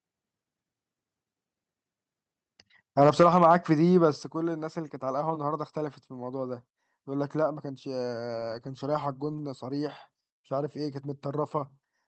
انا بصراحه معاك في دي بس كل الناس اللي كانت على القهوه النهارده اختلفت في الموضوع ده يقول لك لا ما كانش آه، كانش رايح على الجون صريح مش عارف ايه كانت متطرفه